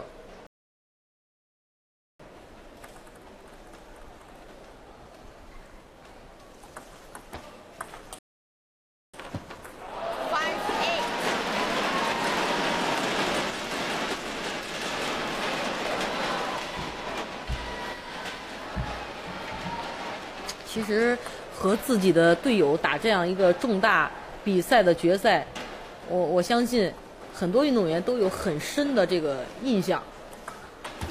其实和自己的队友打这样一个重大比赛的决赛，我我相信很多运动员都有很深的这个印象。